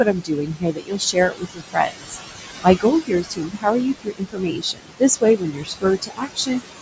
what I'm doing here that you'll share it with your friends. My goal here is to empower you through information. This way, when you're spurred to action,